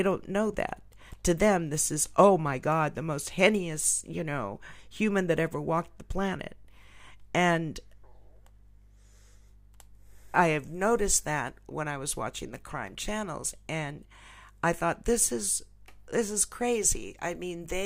don't know that. To them, this is, oh my God, the most heinous, you know, human that ever walked the planet. And I have noticed that when I was watching the crime channels and I thought this is this is crazy. I mean, they